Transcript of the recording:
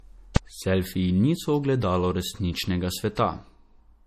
Selfiji niso ogledalo resničnega sveta.